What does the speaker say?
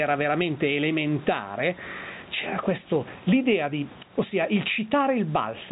era veramente elementare, c'era questo, l'idea di Ossia, il citare il balsamo